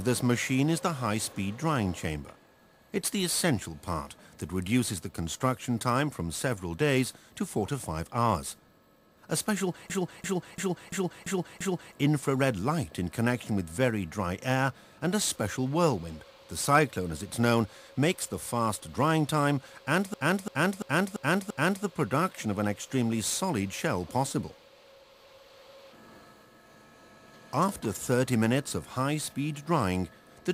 this machine is the high-speed drying chamber. It's the essential part that reduces the construction time from several days to four to five hours. A special infrared light in connection with very dry air and a special whirlwind, the cyclone as it's known, makes the fast drying time and the production of an extremely solid shell possible. After 30 minutes of high-speed drying, the